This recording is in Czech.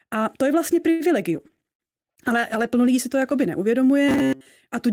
A to je vlastně privilegium. Ale, ale plno lidí si to jakoby neuvědomuje a